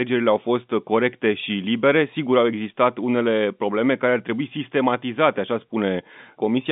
alegerile au fost corecte și libere. Sigur, au existat unele probleme care ar trebui sistematizate, așa spune Comisia.